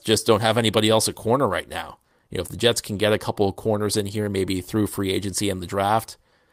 just don't have anybody else at corner right now. You know, if the Jets can get a couple of corners in here, maybe through free agency and the draft,